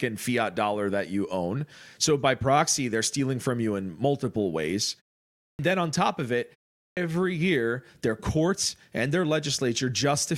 fiat dollar that you own. So by proxy, they're stealing from you in multiple ways. then on top of it, Every year, their courts and their legislature justify